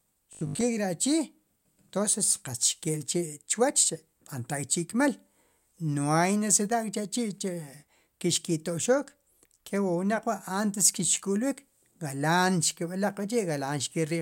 xuq ke kri achi entoces qatz xke'l k'chi chwach tb'antaj k'chi kmal no hay necidad k'chi ke xki'to'xook ke wu wnaq wa' antes ke xku'lik galan xkub'elaq k'chi galaan